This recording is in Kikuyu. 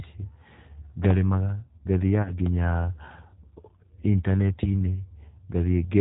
mũciĩ ngarĩmaga ngathiaga nginya intaneti-inĩ, ngathiĩ